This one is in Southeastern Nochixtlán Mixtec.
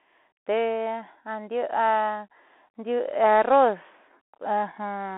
tee arroz